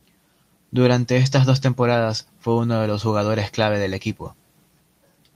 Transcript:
Durante estas dos temporadas fue uno de los jugadores clave del equipo.